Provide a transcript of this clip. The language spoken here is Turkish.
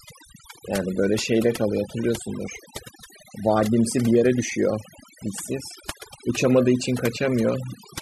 Yani böyle şeyde kalıyor hatırlıyorsundur. Vadimsi bir yere düşüyor dişsiz. Uçamadığı için kaçamıyor.